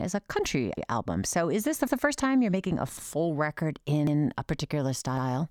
is a country album. So is this the first time you're making a full record in a particular style?